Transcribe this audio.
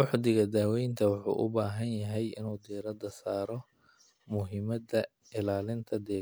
Uhdhigga dadweynaha wuxuu u baahan yahay in uu diiradda saaro muhiimadda ilaalinta